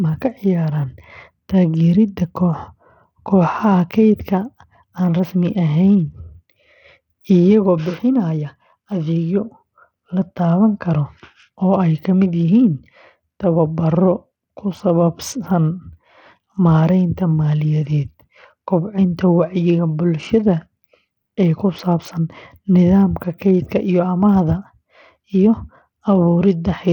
ah ka ciyaaraan taageeridda kooxaha kaydka aan rasmi ahayn iyagoo bixinaya adeegyo la taaban karo oo ay ka mid yihiin tababarro ku saabsan maaraynta maaliyadeed, kobcinta wacyiga bulshada ee ku saabsan nidaamka kaydka iyo amaahda, iyo abuuridda